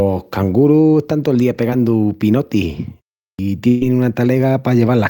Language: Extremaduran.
cangurus están tol día pegandu pinotis i tienin una talega pa lleval las